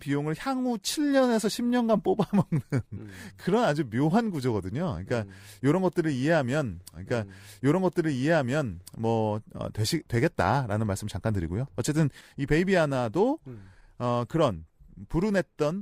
비용을 향후 7년에서 10년간 뽑아먹는 음. 그런 아주 묘한 구조거든요. 그러니까 음. 이런 것들을 이해하면 뭐 어, 되시, 되겠다라는 말씀 잠깐 드리고요. 어쨌든 이 베이비 하나도 음. 어, 그런 부운했던